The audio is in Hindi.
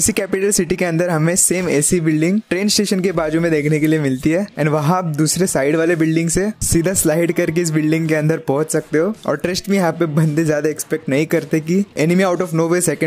इसी कैपिटल सिटी के अंदर हमें same AC building train station के बाजू में देखने के लिए मिलती है एंड वहाँ आप दूसरे साइड वाले बिल्डिंग से सीधा स्लाइड करके इस बिल्डिंग के अंदर पहुंच सकते हो और ट्रस्ट में यहाँ पे बंदे ज्यादा एक्सपेक्ट नहीं करते कि enemy out of no way second